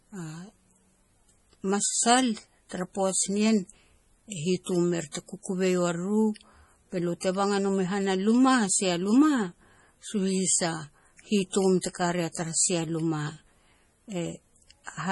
a masal tara poaj nien e hitom mer te kukuvei ua riru, be lo te bang a nom i han a luma, sia luma, suhis a hitom te ka ria tara sia luma. E